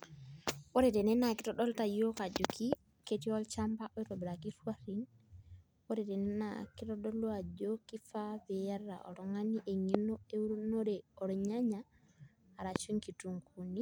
Ore tene naa kitodolita iyiook ajoki ketii olchamba oitobiraki irrwarrin, ore tene naa kitodolu ajo ifaa pee iyata oltung'ani eng'eno eunore olnyanya o enkitunguuni